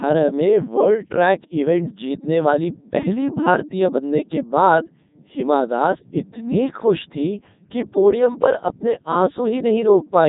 अठारह में world track event जीतने वाली पहली भारतीय बनने के बाद हिमा दास इतनी खुश थीं कि पोडियम पर अपने आंसू ही नहीं रोक